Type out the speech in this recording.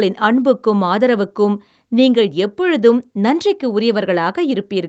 அன்புக்கும் ஆதரவுக்கும், நீங்கள் எப்பொழுதும் நன்றிக்கு உரியவரகளாக இருப்பீர்கள்